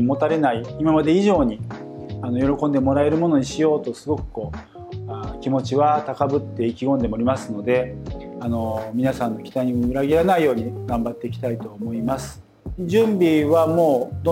持たれない今まで以上にあの喜んでもらえるものにしようとすごくこうあ気持ちは高ぶって意気込んでおりますのであの皆さんの期待に裏切らないように頑張っていきたいと思います。準備はもうど